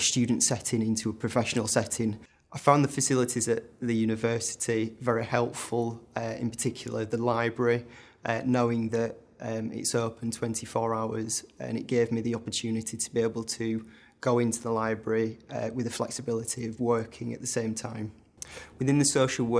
student setting into a professional setting. I found the facilities at the university very helpful, uh, in particular the library, uh, knowing that um, it's open 24 hours and it gave me the opportunity to be able to go into the library uh, with the flexibility of working at the same time. Within the social work